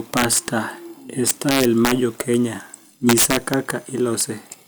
pasta e stail ma jokenya nyisa kaka ilose